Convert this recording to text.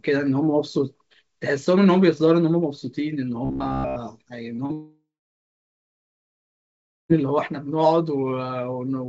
كده ان هم مبسوط تحسهم ان هم بيظهروا ان هم مبسوطين ان هم يعني ان هم اللي هو احنا بنقعد و... ون-